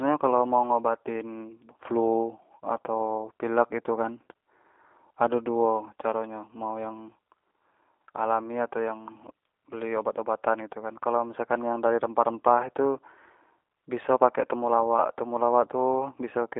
nyo kalua mau ngobatin flu atau pilek itu kan ado duo caro nyo, mau yang alami atau beli yang obat- obatan gitu kan, kalo misalkan dari yang rempah rempah itu biso pake temulawak, temulawak tu biso